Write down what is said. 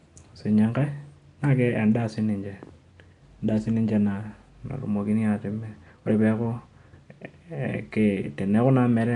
si enkae na endaa sininche natumokiniatimir teneaku naa meetae